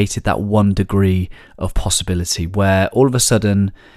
that one degree of possibility where all of a sudden